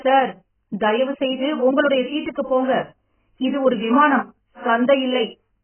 Sir, தயவுசெய்து உங்களுடைய சீட்டுக்குப் போங்க. இது ஒரு விமானம். சந்தையில்லை!